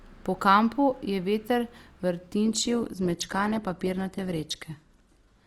Po kampu je veter vrtinčil zmečkane papirnate vrečke.